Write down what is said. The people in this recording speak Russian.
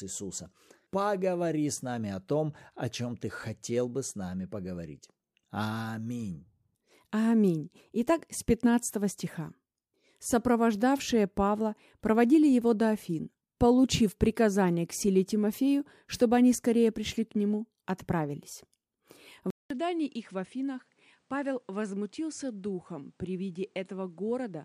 Иисуса поговори с нами о том, о чем ты хотел бы с нами поговорить. Аминь. Аминь. Итак, с 15 стиха. Сопровождавшие Павла проводили его до Афин, получив приказание к силе Тимофею, чтобы они скорее пришли к нему, отправились. В ожидании их в Афинах Павел возмутился духом при виде этого города,